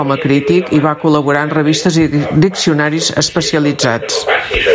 com a crític i va col·laborar en revistes i diccionaris especialitzats.